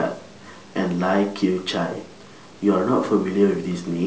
and Lai Kew Chai YOU Are not familiar with These